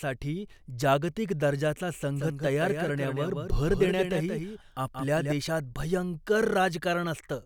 जागतिक दर्जाचा संघ तयार करण्यावर भर देण्यातही आपल्या देशात भयंकर राजकारण असतं.